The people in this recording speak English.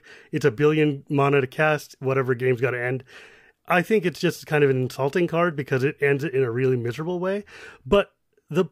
it's a billion mana to cast. Whatever game's got to end." I think it's just kind of an insulting card because it ends it in a really miserable way. But the